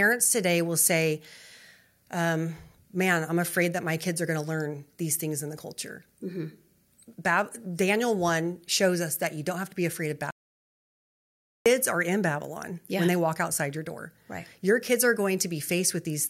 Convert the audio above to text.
Parents today will say, um, Man, I'm afraid that my kids are going to learn these things in the culture. Mm-hmm. Bab- Daniel 1 shows us that you don't have to be afraid of Babylon. kids are in Babylon yeah. when they walk outside your door. Right. Your kids are going to be faced with these